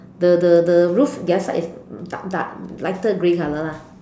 the the the roof the other side is dark dark lighter grey color lah